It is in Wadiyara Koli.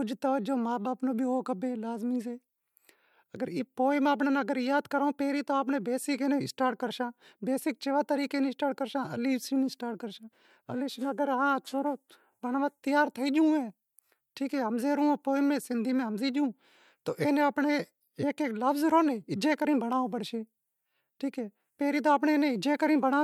کجھ ما باپ نا بھی ہونڑ کھپے، لازمی سے، اگر پوئیم آپیں یاد کراوں تو پہریں آپاں ناں بیسک اسٹارٹ کرشاں۔ بیسک جیوے طریقے سیں اسٹارٹ کرشان الف شیں اسٹارٹ کرشان، ماناں تیار تھے گیوں، ہمزے گیوں، سندھی میں ہمزے گیوں تو ایک ایک لفظ روں ھجے کرے بھنڑانوڑوں پڑشے، پہری امیں ھجے کرے